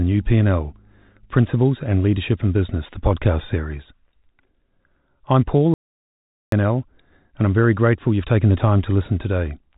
new P&L Principles and Leadership in Business, the podcast series. I'm Paul, P&L, and I'm very grateful you've taken the time to listen today.